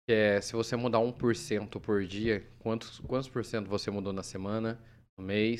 Que é se você mudar 1% por dia, quantos, quantos por cento você mudou na semana, no mês.